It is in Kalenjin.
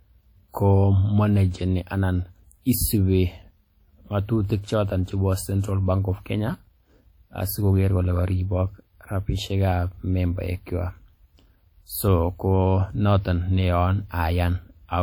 komanageni anan isubi ng'atutik choton chebo CENTRAL BANK OF KENYA asikoger kole koribok rabishek ab membaekwak. So ko noton ne yoon ayan ak